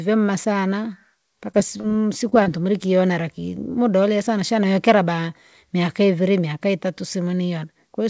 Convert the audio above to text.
vyamema sana, mpaka sim- siku yantu mulikionela ki- muda ulia sana shana yokera baa miaka iviri, miaka itatu simu niyona, kwahiyo